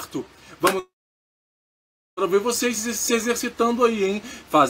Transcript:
Vamos Quero ver vocês se exercitando aí, hein?